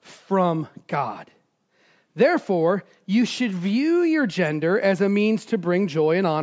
from God. Therefore, you should view your gender as a means to bring joy and honor